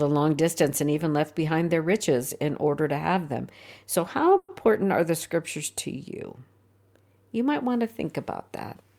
a long distance, and even left behind their riches in order to have them. So, how important are the scriptures to you? You might want to think about that.